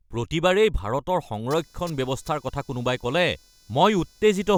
প্ৰতিবাৰেই ভাৰতৰ সংৰক্ষণ ব্যৱস্থাৰ কথা কোনোবাই ক'লে মই উত্তেজিত